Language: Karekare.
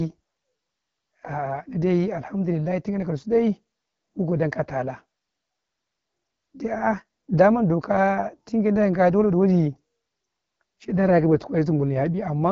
a'ah Ndai alhammdullillah ma tun ge nau ka dusu dai mum gadan kau a tala, daa daa man dokaa tun ge nau kan ga, dole ka wadi, shai ɗan na raye tuku zum bulu tukuya ნi